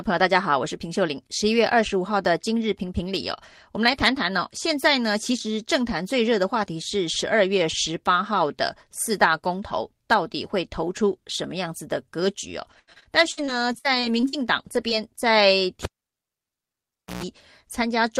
朋友，大家好，我是平秀玲。十一月二十五号的今日评评理哦，我们来谈谈哦。现在呢，其实政坛最热的话题是十二月十八号的四大公投，到底会投出什么样子的格局哦？但是呢，在民进党这边在怡参加中